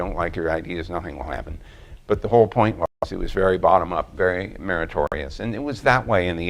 don't like your ideas, nothing will happen. But the whole point was it was very bottom up, very meritorious. And it was that way in the